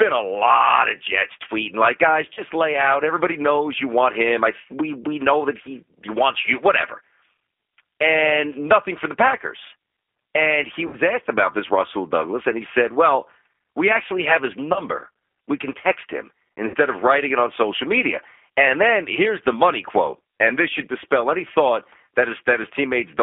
been a lot of Jets tweeting like, guys, just lay out. Everybody knows you want him. I we we know that he, he wants you. Whatever. And nothing for the Packers. And he was asked about this Rasul Douglas, and he said, "Well, we actually have his number. We can text him instead of writing it on social media." And then here's the money quote, and this should dispel any thought that his, that his teammates